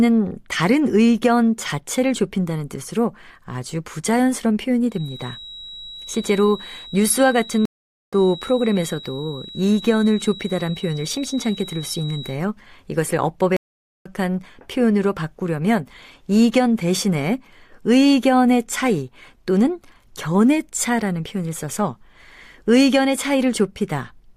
있는 다른 의견 자체를 좁힌다는 뜻으로 아주 부자연스러운 표현이 됩니다. 실제로 뉴스와 같은 보도 프로그램에서도 이견을 좁히다란 표현을 심심찮게 들을 수 있는데요. 이것을 어법에 정확한 표현으로 바꾸려면 이견 대신에 의견의 차이 또는 견해 차라는 표현을 써서 의견의 차이를 좁히다